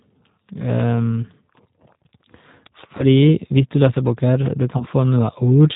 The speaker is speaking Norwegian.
f Fordi hvis du leser bøker, du kan få noe ord.